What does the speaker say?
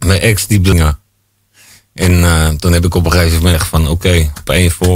mijn ex die bleef aandringen. En uh, toen heb ik op een gegeven moment gezegd van oké, op één